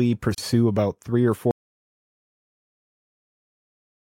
pursue about three or four